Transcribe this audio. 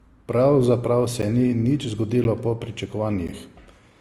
Pravzaprav se nič ni zgodilo po pričakovanjih.